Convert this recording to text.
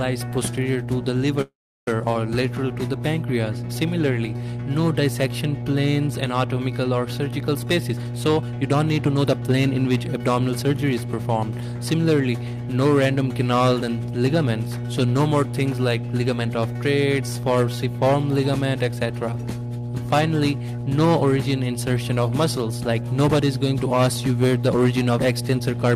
lies posterior to the liver or lateral to the pancreas. Similarly, no dissection planes, anatomical or surgical spaces, so you don't need to know the plane in which abdominal surgery is performed. Similarly, no random canal and ligaments, so no more things like ligament of Treitz, falciform ligament, etc. And finally, no origin insertion of muscles, like nobody is going to ask you where the origin of extensor carpi